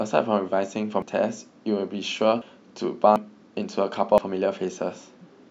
aside from revising for tests you'll be sure to bump into a couple familiar faces